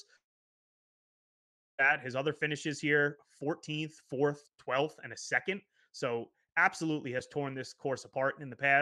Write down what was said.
At his other finishes here, 14th, 4th, 12th, and a second. So absolutely has torn this course apart in the past,